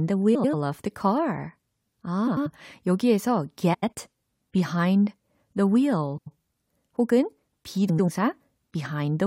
the wheel of the car. 아, 여기에서 get behind the wheel 혹은 비동사 behind the